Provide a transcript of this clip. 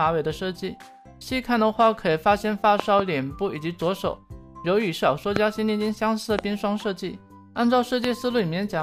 马尾的设计。细看的话，可以发现发梢、脸部以及左手有与小说家心念经相似的冰霜设计。按照设计思路里面讲